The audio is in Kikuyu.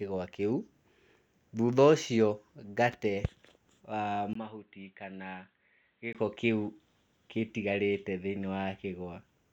kĩgwa kĩu. Thutha ũcio ngate mahuti kana gĩko kĩu gĩtigarĩte thĩiniĩ wa kĩgwa.